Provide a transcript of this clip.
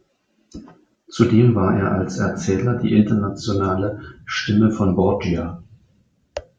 Zudem war er als Erzähler die internationale "Stimme von Borgia".